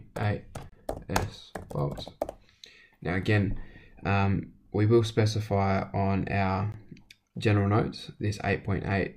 bolts. Now again, um, we will specify on our general notes this 8.8